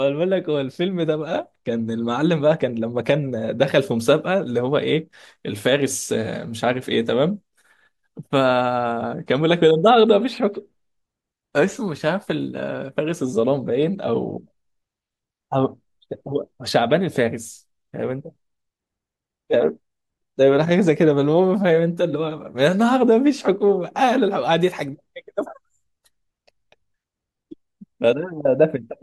فبقول لك هو الفيلم ده بقى كان المعلم بقى كان لما كان دخل في مسابقه اللي هو ايه الفارس آه، مش عارف ايه تمام فكان بيقول لك من النهارده مفيش حكم اسمه مش عارف ال- فارس الظلام باين او أو هو شعبان الفارس فاهم انت؟ فاهم؟ دايما حاجه زي كده فالمهم فاهم انت اللي هو النهارده مفيش حكومه اهل الحكومه قاعد يضحك ضحك كده فده ده فيلم طب